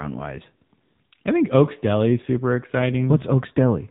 wise I think Oaks Deli is super exciting. What's Oaks Deli?